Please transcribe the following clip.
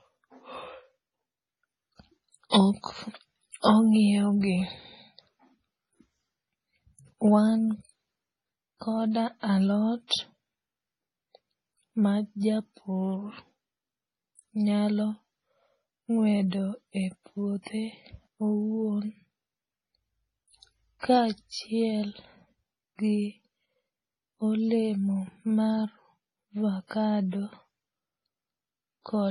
ok ong'iew gi. Wan koda alot ma japur nyalo ng'wedo e puothe owuon ka achiel gi olemo mar avacado koda